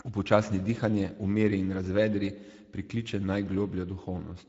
Upočasni dihanje, umiri in razvedri, prikliče najglobljo duhovnost.